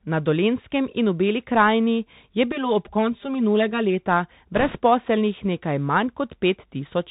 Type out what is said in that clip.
Na Dolenjskem in v Beli krajini je bilo ob koncu minulega leta brezposelnih nekaj manj kot pet tisoč